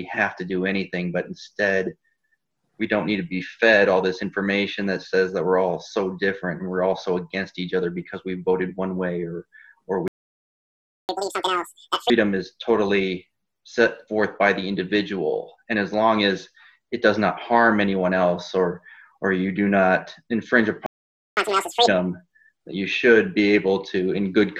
have to do anything, but instead we don't need to be fed all this information that says that we're all so different and we're all so against each other because we voted one way or or we believe something else. That freedom is totally set forth by the individual. And as long as it does not harm anyone else or or you do not infringe upon someone else's freedom, that you should be able to in good